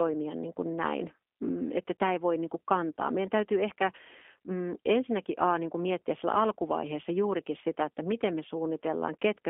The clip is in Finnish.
toimia niin kuin näin. Mm, että tämä ei voi niin kuin kantaa. Meidän täytyy ehkä mm, ensinnäkin A niin kuin miettiä siellä alkuvaiheessa juurikin sitä, että miten me suunnitellaan, ketkä,